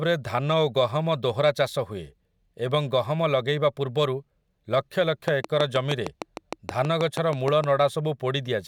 ଧାନ ଓ ଗହମ ଦୋହରା ଚାଷ ହୁଏ, ଏବଂ ଗହମ ଲଗେଇବା ପୂର୍ବରୁ ଲକ୍ଷ ଲକ୍ଷ ଏକର ଜମିରେ ଧାନ ଗଛର ମୂଳ ନଡ଼ାସବୁ ପୋଡ଼ି ଦିଆଯାଏ